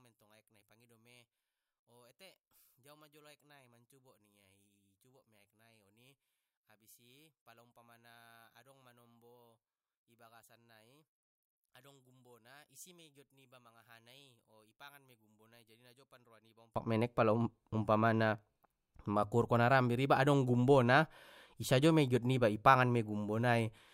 mentong aek na i pangido mei o etek jauma jolo aek nai mancubo ningia i i cubo mei aek nai oni abis i pala umpamana adong manombo i bagasan nai adong gumbo isi mei giot niba mang ahai na i i pangan mei gumbo nai jadi na jopan roa niba ompak menek pala umpa umpamana pakuhurkon arambir iba adong gumbo na i sajo mei giot niba i pangan mei gumbo nai.